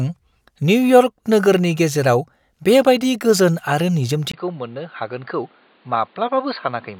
New York नोगोरनि गेजेराव बेबायदि गोजोन आरो निजोमथिखौ मोन्नो हागोनखौ माब्लाबाबो सानाखैमोन!